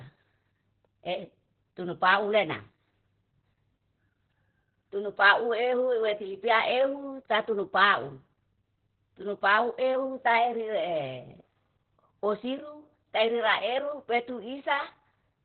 e tunu paulena tunu pau ehu wetilipia ehu tatunu paun. Tunu pau ehu taeri ree ohsiru taeri raeru petuisa